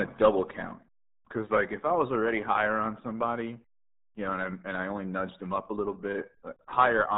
to double count because like if I was already higher on somebody, you know, and I and I only nudged them up a little bit like, uh, higher on